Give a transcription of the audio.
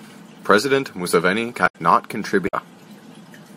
President Museveni "not contributing